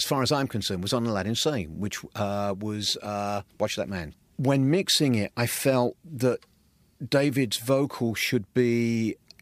far as I'm concerned, was on Aladdin Sane, which uh, was uh, Watch That Man. When mixing it, I felt that David's vocal should be